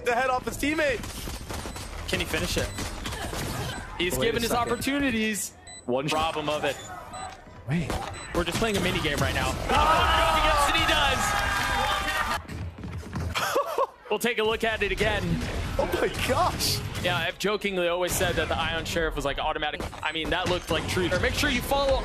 the head off his teammate. Can he finish it? He's Wait given his opportunities. One rob him of it. Wait. We're just playing a mini game right now. Oh, oh! and he does. we'll take a look at it again. Oh my gosh! Yeah, I've jokingly always said that the Ion Sheriff was like automatic I mean, that looked like truth there. Make sure you follow